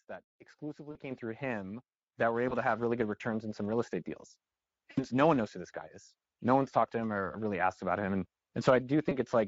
that exclusively came through him that were able to have really good returns in some real estate deals. And no one knows who this guy is. No one's talked to him or really asked about him. And, and so I do think it's like